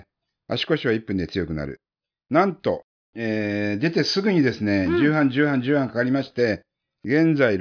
足腰は1分で強くなる。なんと、えー、出てすぐにですね、うん、10半、10半、10半かかりまして、現在